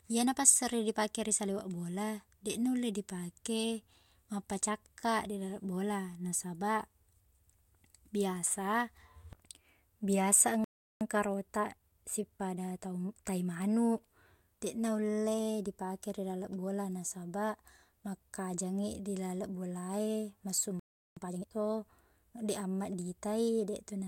Iyena passering ripake ri saliweng bola, deq nulle dipake mappacakka di laleng bola. Nasabaq, biasa- biasa engka rotaq sippada tau- tai manuq, deqna ulle dipake ri laleng bola. Nasabaq, makkajangngi di laleng bola e, massumpajangngi to, deq amma diitai deqtu na